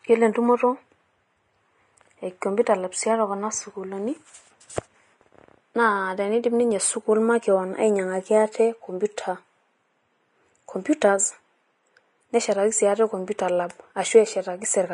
Yiolo entumoto e computer lab tiatua kuna sukuulini naa tenidim ninye sukuul makwon ainyiang`aki ate computers neshetaki sii ate computer lab ashu eshetaki sirkali.